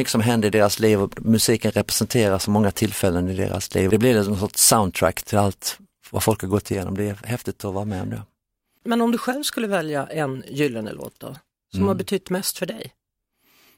mycket som händer i deras liv och musiken representerar så många tillfällen i deras liv. Det blir liksom en sorts soundtrack till allt vad folk har gått igenom. Det är häftigt att vara med om det. Men om du själv skulle välja en gyllene låt då, som mm. har betytt mest för dig?